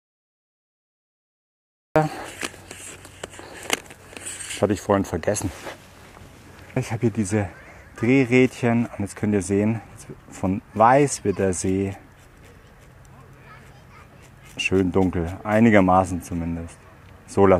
das hatte ich vorhin vergessen. Ich habe hier diese Drehrädchen und jetzt könnt ihr sehen, von weiß wird der See schön dunkel, einigermaßen zumindest. So lasse